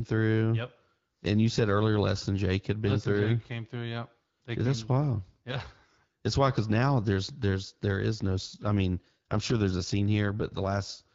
through. Yep. And you said earlier less than Jake had been through. Jake came through, yep. They came, that's wild. Yeah. It's wild because now there's, there's, there is no, I mean, I'm sure there's a scene here, but the last